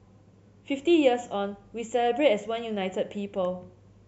fifty years on we celebrate as one united people